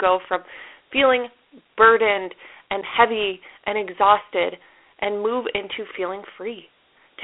go from feeling burdened and heavy and exhausted and move into feeling free